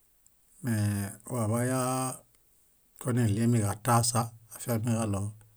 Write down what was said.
me waḃaya koneɭimiġataasa afiamiġaɭo